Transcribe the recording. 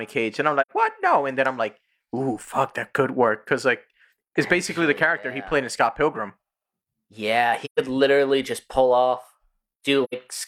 Cage." And I'm like, "What? No!" And then I'm like, "Ooh, fuck, that could work." Because like, it's basically the character he played in Scott Pilgrim. Yeah, he could literally just pull off, do like